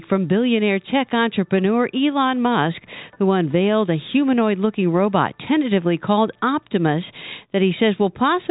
from billionaire tech entrepreneur Elon Musk, who unveiled a humanoid looking robot tentatively called Optimus that he says will possibly